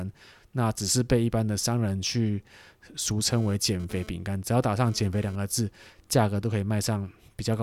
那只是被一般的商人去俗称为“减肥饼干”，只要打上“减肥”两个字，价格都可以卖上比较高